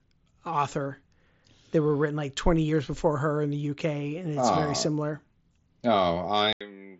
author. They were written like 20 years before her in the UK, and it's oh. very similar. Oh, I'm yeah, but